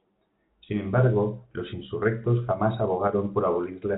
Sin embargo, los insurrectos jamás abogaron por abolir la